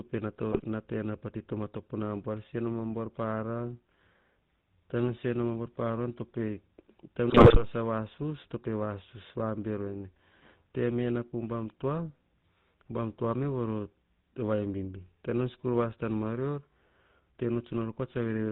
topena to nate na pate toma to pona voa se nom a buar para, taim voa se nom a buar paruan tope, taim na vasa vasus tope vasus voa bereni. Tem en na pubam toa, bam toa me voro vaim vimvi. Tenos skul vas ten marior, te nao tsu nor a kua tsa verevere